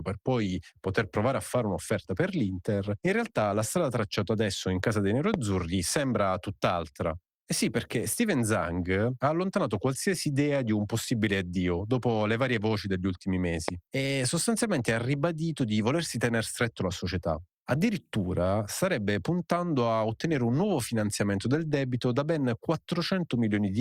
per poi poter provare a fare un'offerta per l'Inter, in realtà la strada tracciata adesso in casa dei neroazzurri sembra tutt'altra. Eh sì, perché Steven Zhang ha allontanato qualsiasi idea di un possibile addio dopo le varie voci degli ultimi mesi e sostanzialmente ha ribadito di volersi tenere stretto la società. Addirittura starebbe puntando a ottenere un nuovo finanziamento del debito da ben 400 milioni di